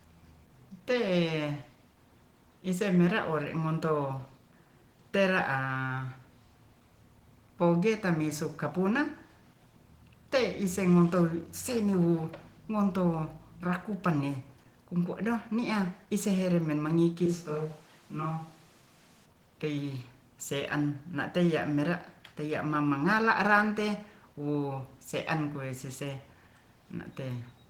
te ise mera ore ngonto tera apogeta mi sop kapuna te iseng montou se newu ngontou rakupangge kunko da ni a ise heremen mangikis to no te se an na teya mera teya mamangala rante wu sean sue sese na te